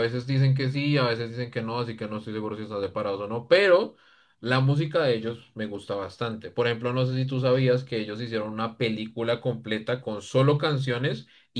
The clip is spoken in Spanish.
veces dicen que sí, a veces dicen que no, así que no estoy seguro si están separados o no. Pero la música de ellos me gusta bastante. Por ejemplo, no sé si tú sabías que ellos hicieron una película completa con solo canciones y